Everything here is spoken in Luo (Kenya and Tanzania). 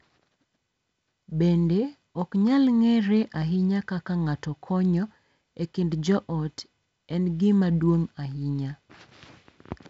Bende, ok nyal ng’ere ahinya kaka ng’ato konyo e kind joot en gima duong’ ahinya,